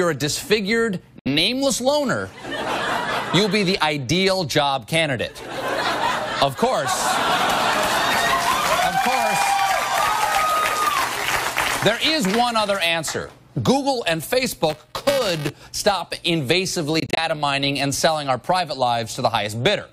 you're a disfigured, nameless loner, you'll be the ideal job candidate. Of course. Of course. There is one other answer. Google and Facebook could stop invasively data mining and selling our private lives to the highest bidder.